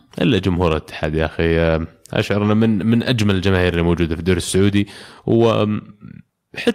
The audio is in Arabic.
الا جمهور الاتحاد يا اخي آه، اشعر انه من من اجمل الجماهير اللي موجوده في الدوري السعودي و